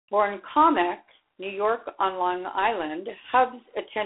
Born in Commack, New York on Long Island, Hubbs attended